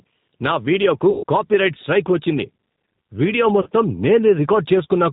నా వీడియోకు copyright strike వచ్చింది. వీడియో మొత్తం నేనే రికార్డ్ చేసుకున్నా